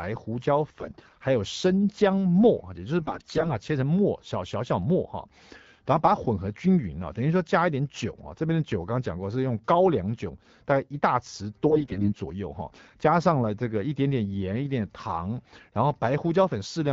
胡椒粉，还有生姜末，也就是把姜啊切成末，小小小末哈，然后把它混合均匀了，等于说加一点酒啊。这边的酒我刚刚讲过是用高粱酒，大概一大匙多一点点左右哈，加上了这个一点点盐、一点糖，然后白胡椒粉适量